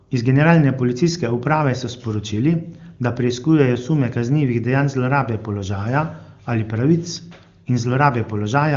Iz Generalne policijske uprave so sporočili, da preiskujejo sume kaznivih dejanj zlorabe položaja ali pravic in zlorabe položaja